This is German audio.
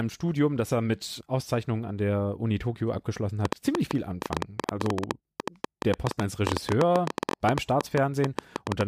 Studium, das er mit Auszeichnungen an der Uni Tokio abgeschlossen hat, ziemlich viel anfangen. Also der Posten als Regisseur beim Staatsfernsehen und